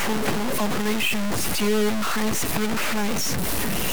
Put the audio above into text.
photo operations during high speed flights.